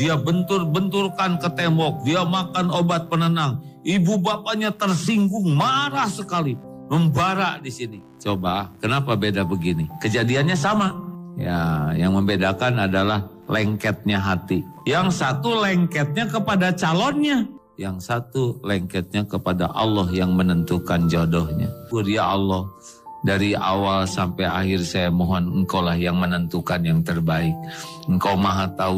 dia bentur-benturkan ke tembok. Dia makan obat penenang. Ibu bapaknya tersinggung, marah sekali. Membara di sini. Coba, kenapa beda begini? Kejadiannya sama. Ya, yang membedakan adalah lengketnya hati. Yang satu lengketnya kepada calonnya. Yang satu lengketnya kepada Allah yang menentukan jodohnya. Ya Allah, dari awal sampai akhir saya mohon engkau lah yang menentukan yang terbaik. Engkau maha tahu